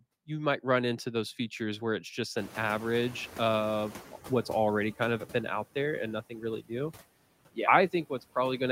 you might run into those features where it's just an average of what's already kind of been out there and nothing really new. Yeah. I think what's probably going